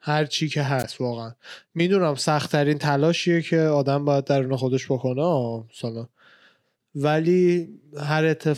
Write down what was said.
هر چی که هست واقعا میدونم ترین تلاشیه که آدم باید درون خودش بکنه مثلا ولی هر اتفاقی